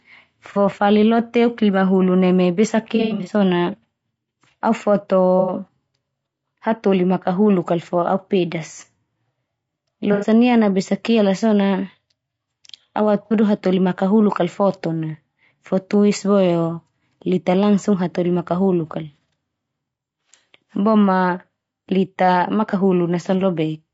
fo fali lo teuk limahulu neme besakia mai so na au foto hatoli makahuluk al fo au pedas. Losa niana besakia la so na au atudu hatoli makahuluk al foto na fo tuis boe o lita langsung hatoli makahuluk al, boma lita makahulun na son lobek.